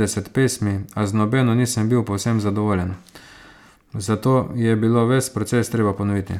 trideset pesmi, a z nobeno nisem bil povsem zadovoljen, zato je bilo ves proces treba ponoviti.